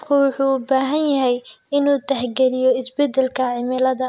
wuxuu u baahan yahay inuu tixgeliyo isbeddelka cimilada.